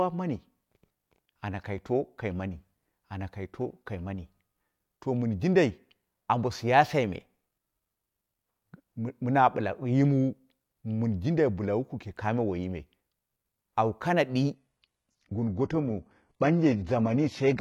nani, ana kai tokai mani ana kaito kai mani. To mɨn jɨndai ambo siyasai me, mɨna bɨla yimwu min jindai bɨla wa kuke kamo woiyi me, au kanaɗi gɨn goto mɨ banje jamani she